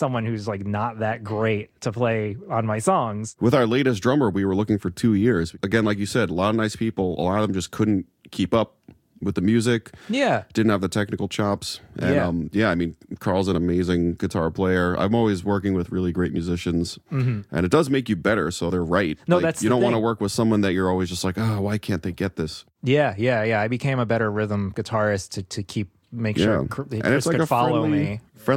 someone who's like not that great to play on my songs? With our latest drummer, we were looking for two years. Again, like you said, a lot of nice people, a lot of them just couldn't keep up with the music. Yeah. Didn't have the technical chops. And yeah, um, yeah I mean, Carl's an amazing guitar player. I'm always working with really great musicians, mm-hmm. and it does make you better. So they're right. No, like, that's you don't want to work with someone that you're always just like, oh, why can't they get this? Yeah, yeah, yeah. I became a better rhythm guitarist to, to keep make sure Chris and it's like a follow friendly, me. Friendly